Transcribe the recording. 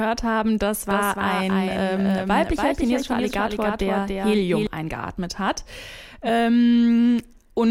gehört haben, das war ein ähm, weiblicher chinesischer Alligator, der Helium eingeatmet hat. Ähm, und